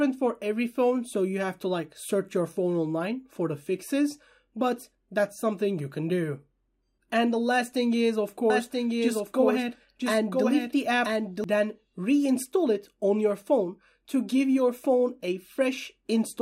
for every phone, so you have to like search your phone online for the fixes, but that's something you can do. And the last thing is, of course, just go ahead and delete the app, then reinstall it on your phone to give your phone a fresh install